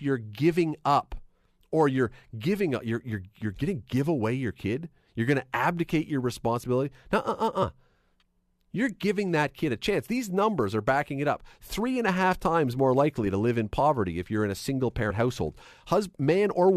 you're giving up or you're giving up, you're, you're, you're going to give away your kid. You're going to abdicate your responsibility. No, uh, uh, uh. You're giving that kid a chance. These numbers are backing it up. Three and a half times more likely to live in poverty if you're in a single parent household. husband, man or